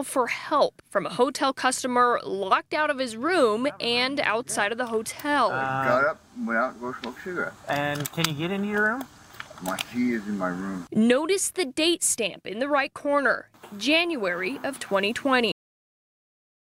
for help from a hotel customer locked out of his room and outside of the hotel. Uh, Got up, went out, and go smoke a cigarette. And can you get into your room? My key is in my room. Notice the date stamp in the right corner, January of 2020.